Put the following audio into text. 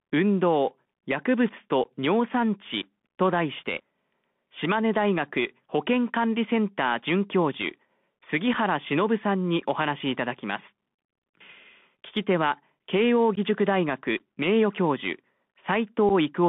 運動薬物と尿酸値と題して、島根大学保健管理センター准教授、杉原忍さんにお話しいただきます。聞き手は、慶應義塾大学名誉教授、斉藤育夫